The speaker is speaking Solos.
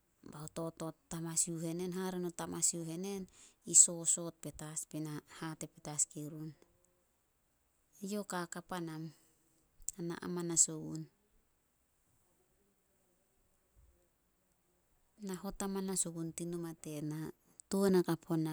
Hare no tamasiuh enen i sosot petas be na hate petas gue run. Yo kaka panam. Na amanas ogun. Na hot amanas ogun tin numa tena. Tuan hakap onah